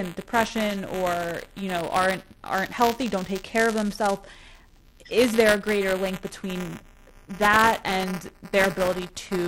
and depression or, you know, aren't aren't healthy, don't take care of themselves? Is there a greater link between that and their ability to